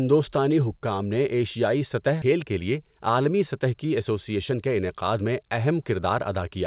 ہندوستانی حکام نے ایشیائی سطح کھیل کے لیے عالمی سطح کی ایسوسی ایشن کے انعقاد میں اہم کردار ادا کیا۔